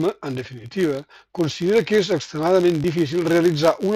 en definitiva, considera que és extremadament difícil realitzar una